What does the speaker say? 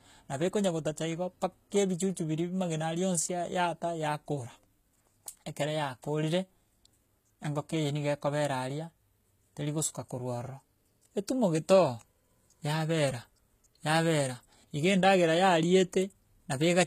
Nabo ekonya gotacha igo mpaka ebichuchu biria amagena aria yonsi yaata yakora. Ekero yakorire, engoko eye niga ekobera aria, terigosuka korwa ororo, etumogeto oo yabera yabera iga endagera yariete nabo